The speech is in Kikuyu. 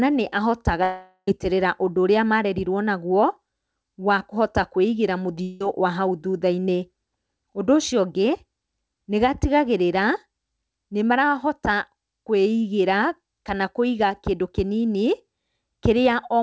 nĩ ahotaga kũnyitĩrĩra ũndũ ũrĩa marerirwo naguo wa kũhota kweigĩra mũthithũ wa nahau thutha-inĩ. Ũndũ ũcio ũngĩ, nĩ gatigagĩrĩra nĩ marahota kwĩigĩra, kana kũiga kĩndũ kĩnini kĩrĩa o